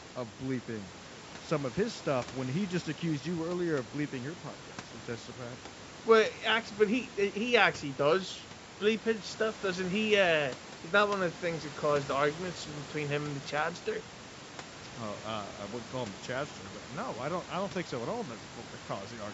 of bleeping some of his stuff when he just accused you earlier of bleeping your podcast. Is that what happened? Well, actually, but he he actually does bleep his stuff, doesn't he? Uh, is that one of the things that caused arguments between him and the Chadster? Oh, uh, I wouldn't call him the Chadster, but no, I don't. I don't think so at all. That's what would cause the